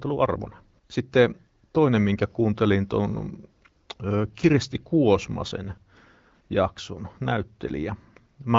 kuunteluarvona. Sitten toinen, minkä kuuntelin, on Kirsti Kuosmasen jakson näyttelijä. Mä